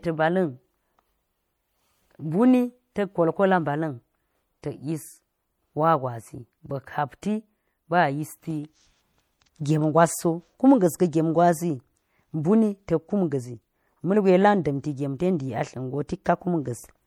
ta̱ mbala̱n mbanitak hikola mbalsu ta̱k yes wa gwasa ba̱k hapti ba yisti gem gwasso kum ga̱ gem gwasi mbuni ta̱k kum ga̱zi ma̱lgwe lam da̱nti gem tendiati ge go tikka kamge̱